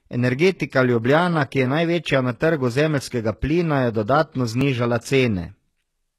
Energetika Ljubljana, ki je največja na trgu zemeljskega plina, je dodatno znižala cene.